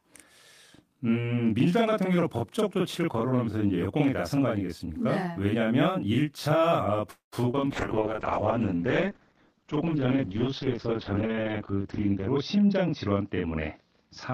음, 민주당 같은 경우는 법적 조치를 거론하면서 이제 역공에 나선 거 아니겠습니까? 네. 왜냐하면 1차 아, 부검 결과가 나왔는데 조금 전에 뉴스에서 전에그 드린 대로 심장 질환 때문에